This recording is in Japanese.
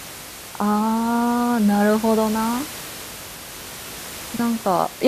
ああ、なるほどな。なんか、い